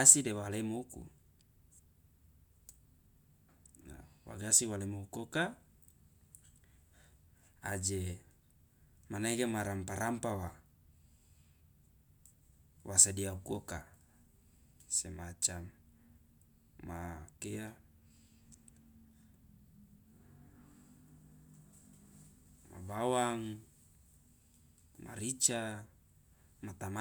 gasi de wa lemo uku wa gasi de walemokoka aje manege ma rampa rampa wa wa sedia kuoka semacam ma kia ma bawang ma rica ma